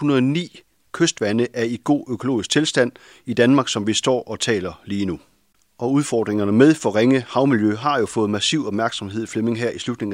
109 kystvande er i god økologisk tilstand i Danmark, som vi står og taler lige nu og udfordringerne med for ringe havmiljø har jo fået massiv opmærksomhed i Flemming her i slutningen